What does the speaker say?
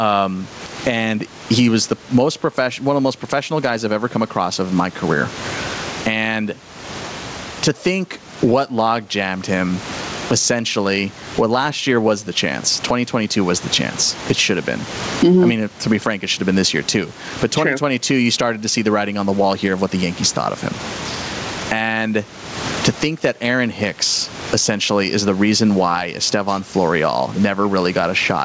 um, and he was the most professional one of the most professional guys i've ever come across of in my career and to think what log jammed him essentially well, last year was the chance. 2022 was the chance. It should have been. Mm-hmm. I mean, to be frank, it should have been this year too. But 2022, True. you started to see the writing on the wall here of what the Yankees thought of him. And to think that Aaron Hicks essentially is the reason why Estevan Florial never really got a shot